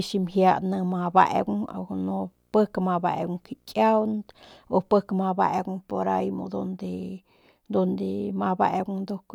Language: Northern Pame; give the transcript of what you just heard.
ximjia ni ma beung pik ama beung kikiaunt o pik ama beung por ahi mu donde donde ama beung nduk